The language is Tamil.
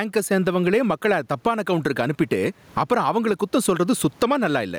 பாங்க சேந்தவங்களே மக்கள தப்பான கவுண்டருக்கு அனுப்பிட்டு அப்பறம் அவங்கள குத்தம் சொல்றது சுத்தமா நல்லா இல்ல.